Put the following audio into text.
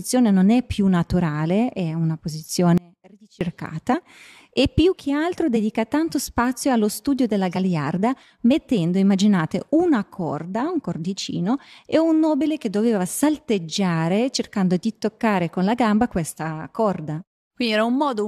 posizione non è più naturale, è una posizione ricercata e più che altro dedica tanto spazio allo studio della Gagliarda, mettendo, immaginate, una corda, un cordicino e un nobile che doveva salteggiare cercando di toccare con la gamba questa corda. Quindi era un modo,